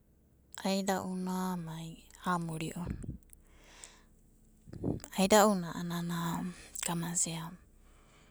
Aida'una na mai amuri'u. Aida'una anana, kamasia